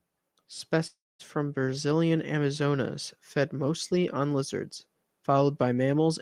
Specimens from Brazilian Amazonas fed mostly on lizards, followed by mammals